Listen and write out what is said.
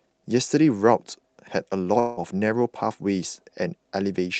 yesterday's route had a lot of narrow pathways and elevation